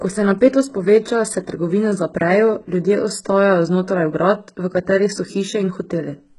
Ko se napetost poveča, se trgovine zaprejo, ljudje ostajajo znotraj ograd, v katerih so hiše in hoteli.